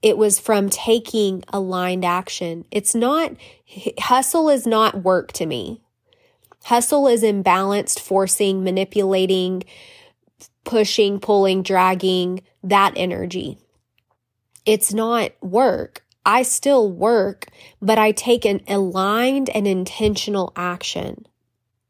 it was from taking aligned action. It's not, hustle is not work to me. Hustle is imbalanced, forcing, manipulating, pushing, pulling, dragging, that energy. It's not work. I still work, but I take an aligned and intentional action.